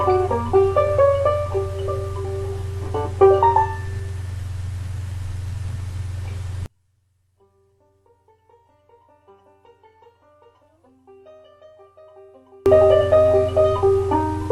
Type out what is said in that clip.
Thank you.